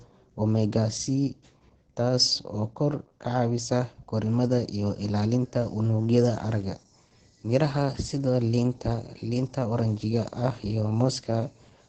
omega-3 taas oo ka caawisa korriimada iyo ilaalinta unugyada aragga. Miraha sida liinta, liinta oranjiiga ah iyo mooska